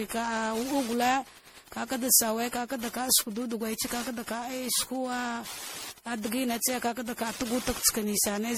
ah wuɗa gule, kakada sawaya keda sudu dugwatse, vavada a elsuwa digmatsu kada ka tagutaga sakatsa